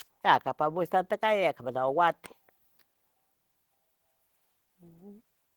Ya campa moixtahtaca ya icpa no uateh mm.